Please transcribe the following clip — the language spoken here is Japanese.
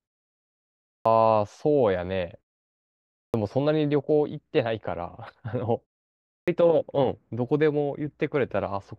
ああ、そうやね。もそんなに旅行行ってないから、あの、割と、うん、どこでも言ってくれたら、あそ